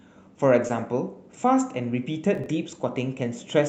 for example fast and repeated deep squatting can stress